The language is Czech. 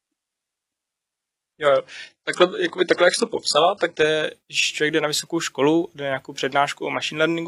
Jo, jo. Takhle, jakoby, takhle, jak jsi to popsala, tak to je, když člověk jde na vysokou školu, jde na nějakou přednášku o machine learningu,